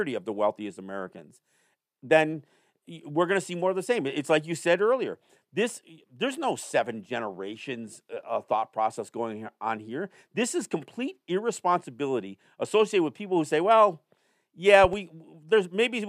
of the wealthiest Americans, then we're going to see more of the same. It's like you said earlier. This there's no seven generations uh, thought process going on here. This is complete irresponsibility associated with people who say, "Well, yeah, we there's maybe